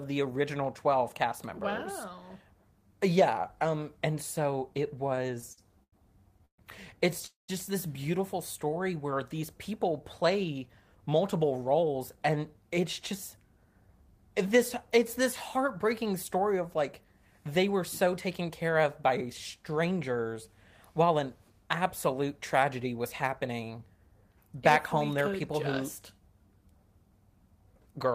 the original twelve cast members. Wow. Yeah. Um, and so it was it's just this beautiful story where these people play multiple roles and it's just this it's this heartbreaking story of like they were so taken care of by strangers while an absolute tragedy was happening back if home there are people just... who